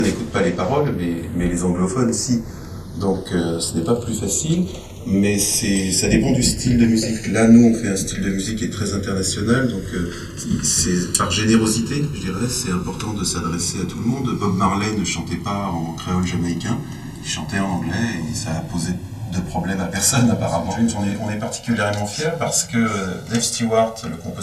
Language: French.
n'écoutent pas les paroles, mais, mais les anglophones, si. Donc euh, ce n'est pas plus facile, mais ça dépend du style de musique. Là, nous, on fait un style de musique qui est très international, donc euh, c'est par générosité, je dirais, c'est important de s'adresser à tout le monde. Bob Marley ne chantait pas en créole jamaïcain, il chantait en anglais et ça a posé de problème à personne apparemment. On est, on est particulièrement fiers parce que euh, Dave Stewart, le